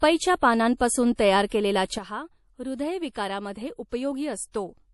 पपईच्या पानांपासून तयार केलेला चहा हृदय विकारामध्ये उपयोगी असतो.